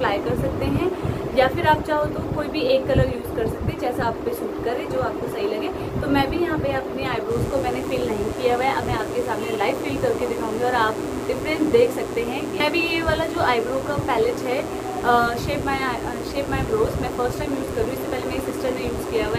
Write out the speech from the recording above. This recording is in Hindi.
अप्लाई कर सकते हैं या फिर आप चाहो तो कोई भी एक कलर यूज़ कर सकते हैं जैसा आप पे सूट करे जो आपको सही लगे तो मैं भी यहाँ पर अपने आईब्रोज को मैंने फिल नहीं किया हुआ है अब मैं आपके सामने लाइव फिल करके दिखाऊँगी और आप डिफरेंस देख सकते हैं मैं भी ये वाला जो आईब्रो का पैलेट है shape my shape my brows मैं फर्स्ट टाइम यूज़ करूँ इससे पहले मेरी सिस्टर ने यूज़ किया हुआ